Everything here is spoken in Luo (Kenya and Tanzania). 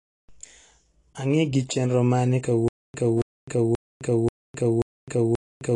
angi gi chenro mane kawuono